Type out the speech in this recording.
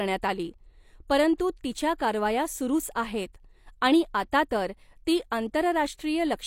करण्यात आली, परंतु तिच्या कारवाया सुरूच आहेत आणि आता तर ती आंतरराष्ट्रीय